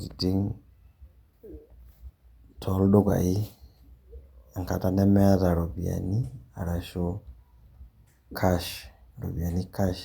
ntokitin tooldukai enkata nemeeta iropiyiani arashu cash iropiyiani cash